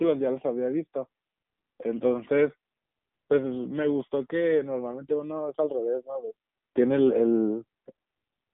ya las había visto. Entonces, pues me gustó que normalmente uno es al revés, ¿no? Pues tiene el, el,